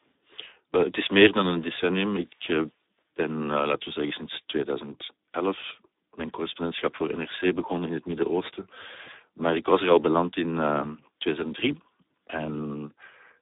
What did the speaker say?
Wel, het is meer dan een decennium. Ik eh, ben, eh, laten we zeggen, sinds 2011 mijn correspondentschap voor NRC begonnen in het Midden-Oosten. Maar ik was er al beland in uh, eh, 2003. En